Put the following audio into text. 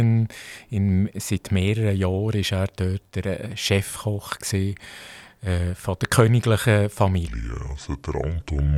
in, seit mehreren Jahren war er dort der äh, Chefkoch gewesen, äh, von der königlichen Familie. Also der Anton